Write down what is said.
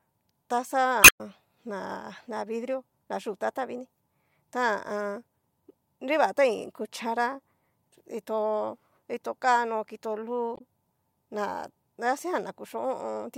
taza ha ná na vidrio yu tata vini tá ha a an. nrivatain cuchara, ito ito kano ito lu na nasea na kuxhio ho o on.